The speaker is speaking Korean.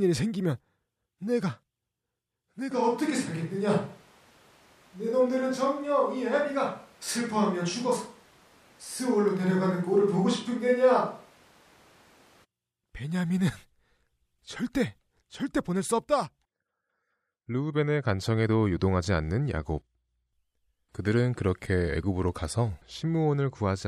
일이 생기면 내가 내가 어떻게 살겠느냐? 네놈들은 정녕 이 애비가 슬퍼하면 죽어서 스올로 데려가는 꼴을 보고 싶은 게냐? 베냐민은 절대 절대 보낼 수 없다. 루우벤의 간청에도 유동하지 않는 야곱. 그들은 그렇게 애굽으로 가서 신무원을 구하지